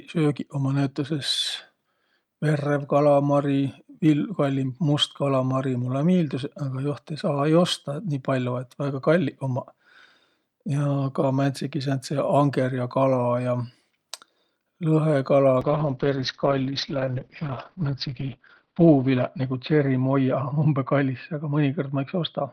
söögiq ummaq näütüses verrev kalamari, viil kallimb must kalamari. Mullõ miildüseq, aga joht ei saa-ai osta, et nii pall'o, et väega kalliq ommaq. Ja ka määntsegiq sääntseq angõrjakala ja, lõhekala kah um peris kallis lännüq ja, määntsegiq puuviläq, nigu tserimoia ummaq umbõ kallis, a mõnikõrd ma iks osta.